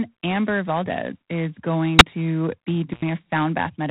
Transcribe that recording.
Amber Valdez is going to be doing a sound bath